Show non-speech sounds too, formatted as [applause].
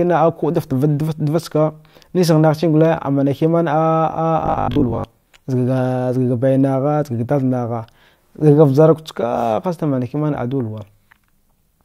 skine kube da fte deva cka nise naya ci gwal a manaka himm [hesitation] addu'a luwa zaga bayangha zaga dada ngha, wi zaga vjarnaku cka hizeta manike mana addu'a luwa